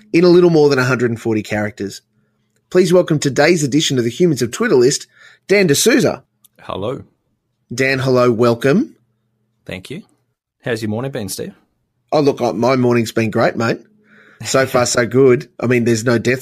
in a little more than 140 characters. Please welcome today's edition of the Humans of Twitter list, Dan D'Souza. Hello. Dan, hello, welcome. Thank you. How's your morning been, Steve? Oh, look, uh, my morning's been great, mate. So far, so good. I mean, there's no deaths